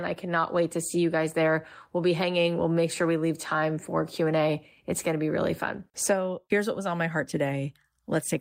I cannot wait to see you guys there. We'll be hanging. We'll make sure we leave time for Q&A. It's going to be really fun. So here's what was on my heart today. Let's take